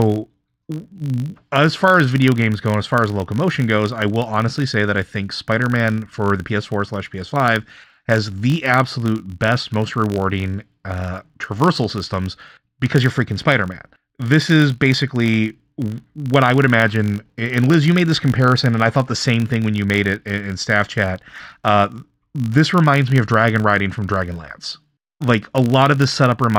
as far as video games go, and as far as locomotion goes, I will honestly say that I think Spider Man for the PS4 slash PS5 has the absolute best, most rewarding uh, traversal systems because you're freaking Spider Man. This is basically what I would imagine. And Liz, you made this comparison, and I thought the same thing when you made it in, staff chat. Uh, this reminds me of dragon riding from Dragonlance. Like a lot of this setup